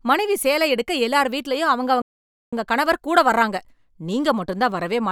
மனைவி சேலை எடுக்க எல்லார் வீட்லயும் அவங்கவங்க கணவர் கூட வர்றாங்க. நீங்க மட்டும் தான் வரவே